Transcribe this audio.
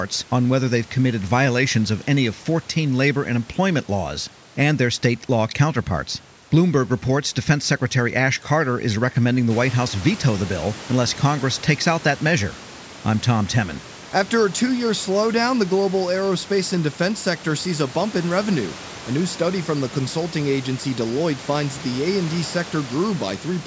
on whether they've committed violations of any of 14 labor and employment laws and their state law counterparts. Bloomberg reports Defense Secretary Ash Carter is recommending the White House veto the bill unless Congress takes out that measure. I'm Tom Temin. After a two year slowdown, the global aerospace and defense sector sees a bump in revenue. A new study from the consulting agency Deloitte finds the A&D sector grew by 3.8%